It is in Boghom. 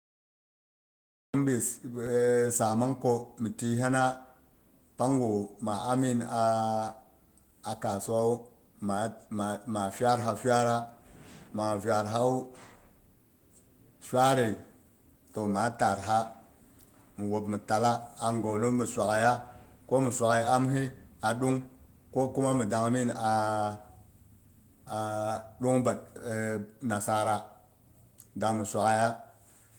min bi sammang ko mi tiyi sini pang gu ma amin kasuwawu ma fiyad ha fiyada ma fiyad hawu, fiyadai to ma taadha mi wuop mi talla a gonu mu wakhaiya ko mi swakhai amsi a ɗung ko mi dang min a a ɗung nasara da mi swaghaih a